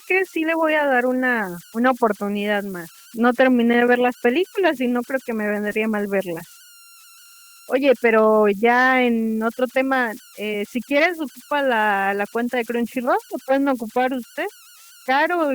qué? Sí le voy a dar una, una oportunidad más. No terminé de ver las películas y no creo que me vendría mal verlas. Oye, pero ya en otro tema, eh, si quieres ocupa la, la cuenta de Crunchyroll, lo pueden ocupar ustedes, Caro